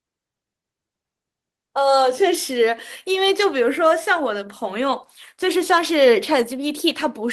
呃，确实，因为就比如说像我的朋友，就是像是 ChatGPT，它不